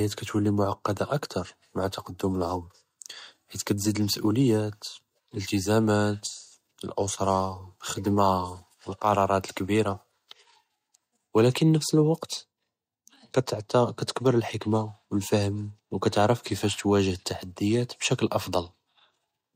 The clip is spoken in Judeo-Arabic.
כאתולי מעקּדה אכתר מע תקדום אלעמר, חית כתזיד אלמס'וליות, אלאִلتזאמאט, אלאוסרה, אלח'דמה, אלקראראת אלכבירה, ו ولكין נפס אלווקט כ כתקבר אלחכמה, ו אלפם, ו כתערף כיפאש תוּואגֵه אלתַחדִيات בשִכּל אחקּסן.